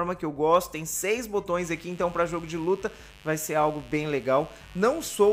que eu gosto, tem seis botões aqui, então para jogo de luta vai ser algo bem legal. Não sou